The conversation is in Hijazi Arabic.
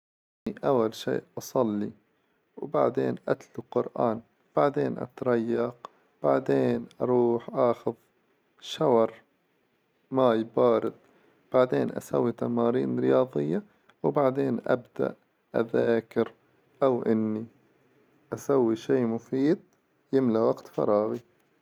إني أول شيء أصلي، وبعدين أتل القرآن، وبعدين أتريق، وبعدين أروح آخذ شور ماي بارد، وبعدين أسوي تمارين رياظية، وبعدين أبدأ أذاكر، أو إني أسوي شي مفيد يملى وقت فراغي.